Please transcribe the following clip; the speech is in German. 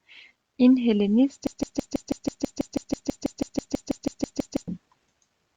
In hellenistischer